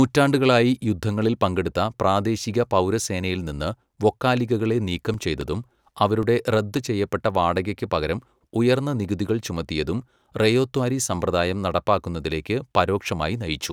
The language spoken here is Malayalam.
നൂറ്റാണ്ടുകളായി യുദ്ധങ്ങളിൽ പങ്കെടുത്ത പ്രാദേശിക പൗരസേനയിൽ നിന്ന് വൊക്കാലിഗകളെ നീക്കം ചെയ്തതും അവരുടെ റദ്ദ് ചെയ്യപ്പെട്ട വാടകയ്ക്ക് പകരം ഉയർന്ന നികുതികൾ ചുമത്തിയതും റയോത്വാരി സമ്പ്രദായം നടപ്പാക്കുന്നതിലേക്ക് പരോക്ഷമായി നയിച്ചു.